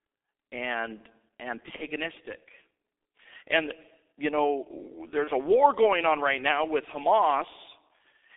and antagonistic. And, you know, there's a war going on right now with Hamas,